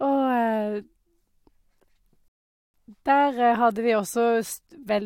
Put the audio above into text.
Og der hadde vi også st veldig